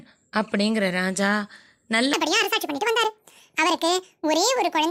அப்படிங்கிற ராஜா நல்லபடியாக அரசாட்சி பண்ணிட்டு வந்தார் அவருக்கு ஒரே ஒரு குழந்த